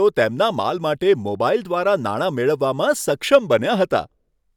તેમના માલ માટે મોબાઈલ દ્વારા નાણાં મેળવવામાં સક્ષમ બન્યા હતા.